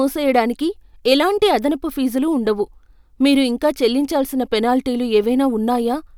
మూసేయడానికి ఎలాంటి అదనపు ఫీజులు ఉండవు. మీరు ఇంకా చెల్లించాల్సిన పెనాల్టీలు ఏవైనా ఉన్నాయా